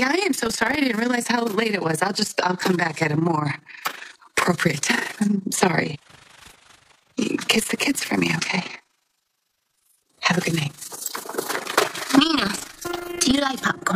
Yeah, I am so sorry. I didn't realize how late it was. I'll just I'll come back at a more appropriate time. I'm sorry. Kiss the kids for me, okay? Have a good night. Nina, do you like popcorn?